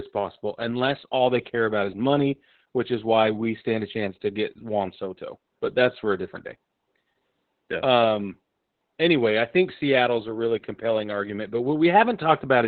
as possible unless all they care about is money, which is why we stand a chance to get Juan Soto. But that's for a different day. Yeah. Um anyway, I think Seattle's a really compelling argument, but what we haven't talked about is